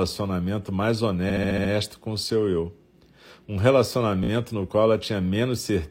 relacionamento mais honesto com o seu eu. Um relacionamento no qual ela tinha menos